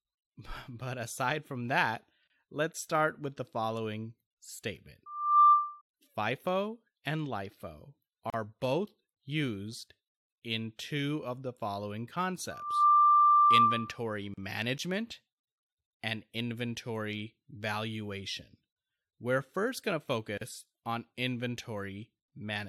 But aside from that, let's start with the following statement FIFO and LIFO are both used in two of the following concepts inventory management and inventory valuation. We're first going to focus on inventory